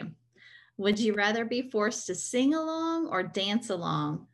Would you rather be forced to sing along or dance along